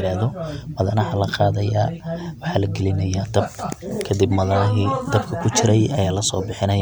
layirahdo madanaha laqadaya waxaa lagilinaya dabka kadib madanahi dabka kujiray aya lasobixinaya